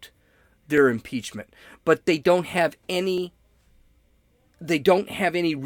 their impeachment, but they don't have any they don't have any